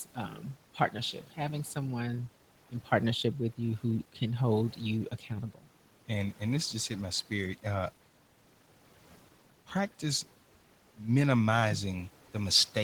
um, partnership, having someone in partnership with you who can hold you accountable. And and this just hit my spirit. Uh, practice minimizing the mistakes